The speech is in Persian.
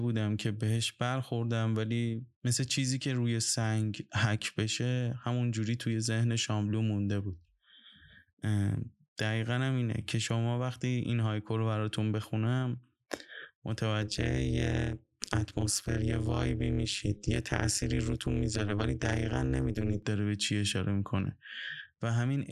بودم که بهش برخوردم ولی مثل چیزی که روی سنگ حک بشه همون جوری توی ذهن شاملو مونده بود دقیقا هم اینه که شما وقتی این هایکو رو براتون بخونم متوجه یه اتمسفر یه وایبی میشید یه تأثیری روتون میذاره ولی دقیقا نمیدونید داره به چی اشاره میکنه و همین